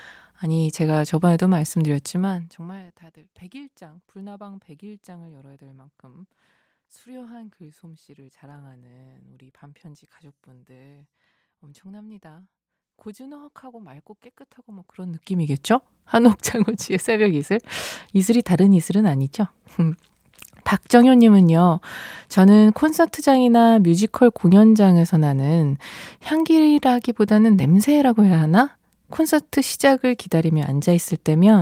아니, 제가 저번에도 말씀드렸지만 정말 다들 1일장 불나방 1일장을 열어야 될 만큼 수려한 글솜씨를 자랑하는 우리 반편지 가족분들 엄청납니다. 고즈넉하고 맑고 깨끗하고 뭐 그런 느낌이겠죠? 한옥 창호지의 새벽 이슬. 이슬이 다른 이슬은 아니죠? 박정현님은요, 저는 콘서트장이나 뮤지컬 공연장에서 나는 향기라기보다는 냄새라고 해야 하나? 콘서트 시작을 기다리며 앉아있을 때면